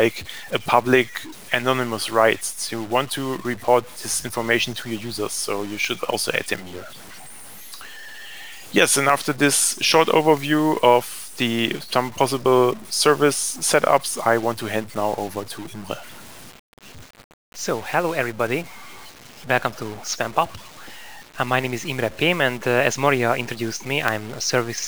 like a public anonymous rights to want to report this information to your users. So you should also add them here. Yes, and after this short overview of the some possible service setups, I want to hand now over to Imre. So hello, everybody. Welcome to SwampUp. Uh, my name is Imre Pim, and uh, as Marija introduced me, I'm a service